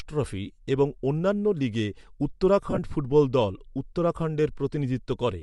Trophy এবং অন্যান্য লীগে উত্তরাখণ্ড ফুটবল দল উত্তরাখণ্ডের প্রতিনিধিত্ব করে।